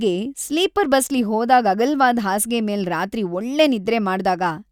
sleeper ಬಸ್ಲಿ ಹೋದಾಗ್ ಅಗಲವಾದ್ ಹಾಸ್ಗೆ ಮೇಲ್ ರಾತ್ರಿ ಒಳ್ಳೆ ನಿದ್ರೆ ಮಾಡ್ದಾಗ